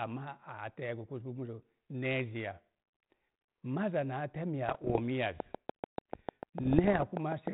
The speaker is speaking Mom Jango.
amma a a te̱e̱gukuz pu muzə. Ne̱e̱ ziya? Maza naa teiya oomiiyaz, ne̱e̱ya kuma